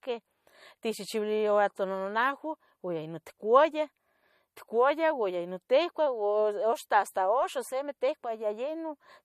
tichihchiuiliah toncou ua inon otcuayah, otcuayah uan inon ticuah uo hasta axan simi ticuah ya yenon,